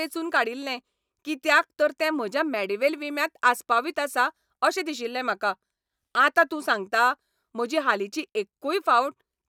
वेंचून काडिल्लें, कित्याक तर तें म्हज्या मेडीवेल विम्यांत आसपावीत आसा अशें दिशिल्लें म्हाका. आतां तूं सांगता म्हजी हालींची एक्कूय फावट